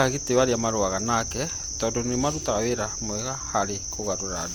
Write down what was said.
gĩtĩo arĩa marũaga nake tondũ nĩ marutaga wĩra mwega harĩ kũgarũra andũ.